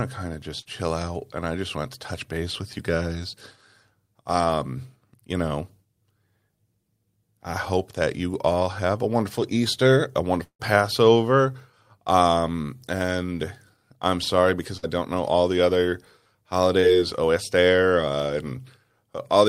kind of just chill out, and I just want to touch base with you guys. Um, you know, I hope that you all have a wonderful Easter, a wonderful Passover, um, and I'm sorry because I don't know all the other holidays, Oester, uh, and all